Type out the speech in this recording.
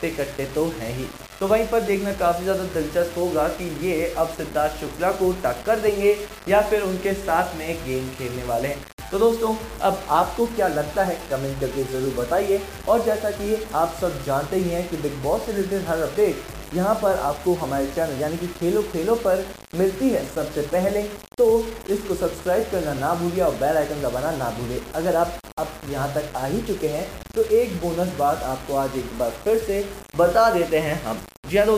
कट्टे तो हैं ही तो वहीं पर देखना काफ़ी ज़्यादा दिलचस्प होगा कि ये अब सिद्धार्थ शुक्ला को टक्कर देंगे या फिर उनके साथ में गेम खेलने वाले हैं तो दोस्तों अब आपको क्या लगता है कमेंट करके ज़रूर बताइए और जैसा कि आप सब जानते ही हैं कि बिग बॉस से रिलेटेड हर अपडेट यहाँ पर आपको हमारे चैनल यानी कि खेलो खेलो पर मिलती है सबसे पहले तो इसको सब्सक्राइब करना ना भूलिए और बेल आइकन दबाना ना भूलिए अगर आप अब यहाँ तक आ ही चुके हैं तो एक बोनस बात आपको आज एक बार फिर से बता देते हैं हम जी हाँ